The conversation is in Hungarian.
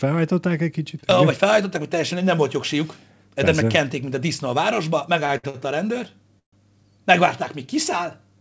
felhajtották egy kicsit? Ah, vagy felhajtották, hogy teljesen nem volt jogsíjuk. Ezen meg kenték, mint a disznó a városba, megállította a rendőr, megvárták, míg kiszáll,